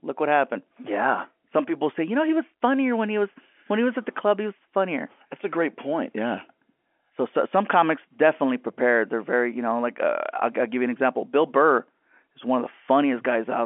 look what happened. Yeah. Some people say, you know, he was funnier when he was when he was at the club, he was funnier. That's a great point. Yeah. So, so some comics definitely prepared. They're very, you know, like uh, I'll, I'll give you an example. Bill Burr is one of the funniest guys out